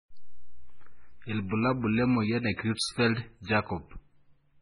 Ibulabul lemoyian e Creutzfeldt jakob.